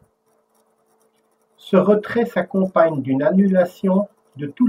Ce retrait s'accompagne d'une annulation de tous